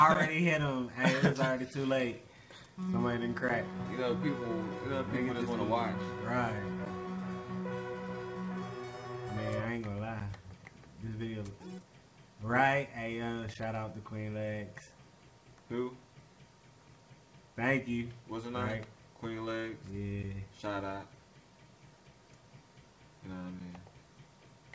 already hit them. Hey, it was already too late. Somebody didn't crack. You know, people, you know, people just want to watch. Right. Man, I ain't gonna lie. This video, right? Hey, uh, shout out to Queen Legs. Who? Thank you. What's her name? Right. Queen Legs. Yeah. Shout out. You know what I mean?